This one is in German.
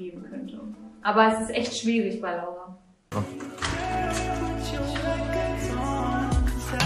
geben könnte. Aber es ist echt schwierig bei Laura. Ja.